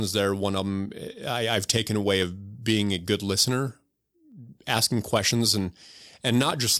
there. One of them uh, I, I've taken away of being a good listener, asking questions, and and not just